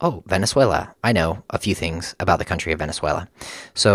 oh, Venezuela, I know a few things about the country of Venezuela. So